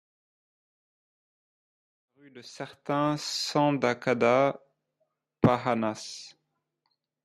Le lion a aussi disparu de certains sandakada pahanas.